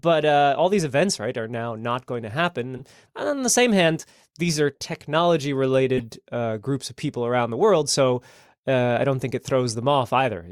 But uh, all these events, right, are now not going to happen. And on the same hand, these are technology related uh, groups of people around the world. So uh, I don't think it throws them off either.